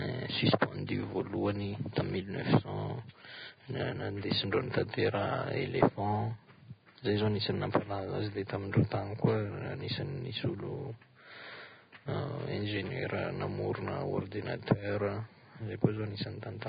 train suspendu voalohany tamy mille neuf cent nandesindreo nitatera élephant, zay zao anisany nampalaza azy de tamindreo tagny koa anisany nisy olo ingénieur namorona ordinateur, zay koa zao anisany tantarany.